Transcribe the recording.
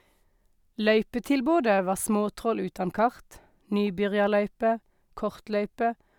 Løypetilbodet var småtroll utan kart, nybyrjarløype, kortløype